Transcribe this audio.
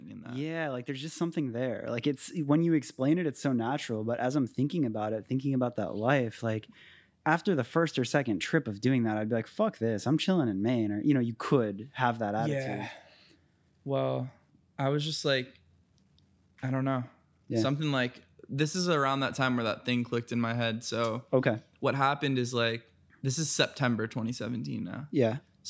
in that. Yeah, like there's just something there. Like it's when you explain it, it's so natural. But as I'm thinking about it, thinking about that life, like after the first or second trip of doing that, I'd be like, fuck this, I'm chilling in Maine. Or, you know, you could have that attitude. Yeah. Well, I was just like, I don't know. Yeah. Something like this is around that time where that thing clicked in my head. So, okay. What happened is like, this is September 2017 now. Yeah.